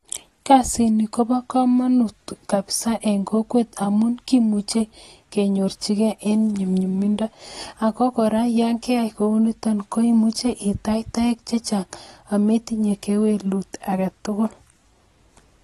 Kazini kobo kamanut kabisa eng kokwet amun kimuche kenyorchikei en nyumnyumindo, ako kora ko ya keyai kouniton imuche itach toek chechang ametinye kewelut ake tugul.